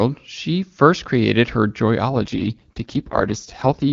world, she first created her Joyology to keep artists healthy,